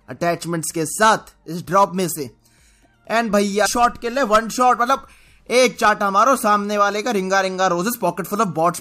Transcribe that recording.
attachments के साथ इस ड्रॉप में से एंड भैया शॉट के लिए वन शॉट मतलब एक चाटा मारो सामने वाले का ringa ringa roses pocket full of bots